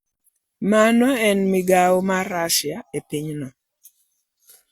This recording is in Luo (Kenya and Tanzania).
Mano en migawo mar Russia e pinyno.